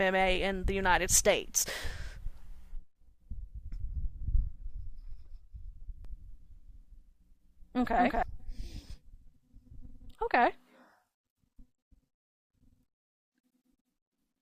MMA in the United States. Okay. Okay.